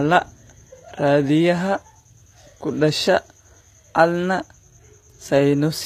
raadiyaha ku dhasha ulnar synososiska?